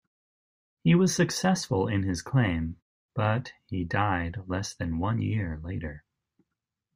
He was successful in his claim, but he died less than one year later.